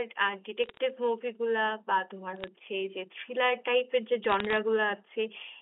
detective মুভিগুলা বা তোমার হচ্ছে এই যে থ্রিলার টাইপের যে জনরাগুলো আছে